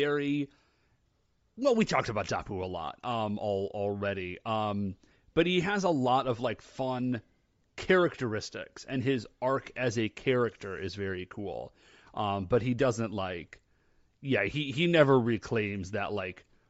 very well, we talked about Dapu a lot um, all, already, um, but he has a lot of like fun characteristics, and his arc as a character is very cool. Um, but he doesn't like, yeah, he he never reclaims that like